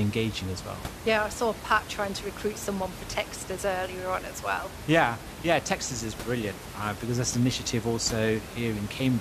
engaging as well. Yeah, I saw Pat trying to recruit someone for Texters earlier on as well. Yeah, yeah, Texters is brilliant uh, because that's an initiative also here in Cambridge,